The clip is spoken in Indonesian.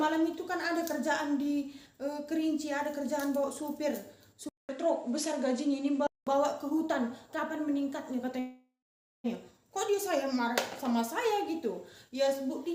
semalam itu kan ada kerjaan di e, kerinci ada kerjaan bawa supir supir truk besar gajinya ini bawa, bawa ke hutan kapan meningkatnya katanya kok dia saya marah sama saya gitu ya buktinya